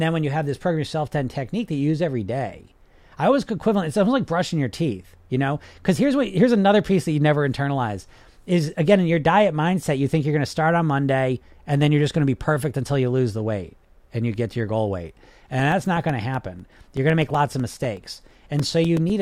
then when you have this program yourself thin technique that you use every day, I always equivalent, it's almost like brushing your teeth, you know? Because here's what here's another piece that you never internalize is again in your diet mindset, you think you're gonna start on Monday and then you're just gonna be perfect until you lose the weight and you get to your goal weight. And that's not gonna happen. You're gonna make lots of mistakes. And so you need